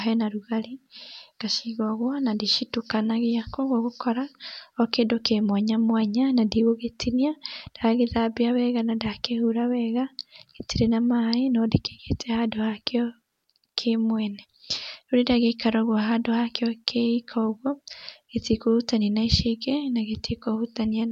hena rugarĩ ngaciiga ũguo na ndicitukanagia na kwa ũguo ũgũkora o kĩndũ kĩ mwanya mwanya na ndigũgĩtinia ndagithambia wega na ndakĩhura wega gĩtirĩ na maĩ no ndĩkĩigĩte handũ hakĩo kĩ mwene gĩikaraga handũ hakĩo kĩika ũguo gĩtikũhutania na ici ingĩ na gĩtikũhutania